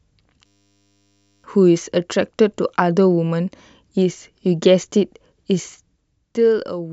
who is attracted to other women is you guessed IT is still A